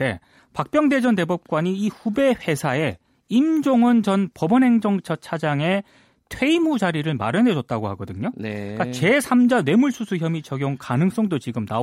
박병대 전 대법관이 이 후배 회사에 임종원 전 법원행정처 차장의 퇴임 후 자리를 마련해줬다고 하거든요. 네. 그러니까 제3자 뇌물수수 혐의 적용 가능성도 지금